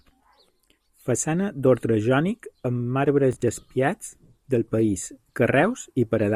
Façana d'ordre jònic amb marbres jaspiats del país, carreus i